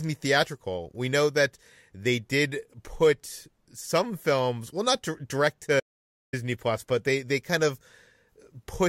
theatrical. We know that they did put some films, well, not d- direct to Disney Plus, but they they kind of pushed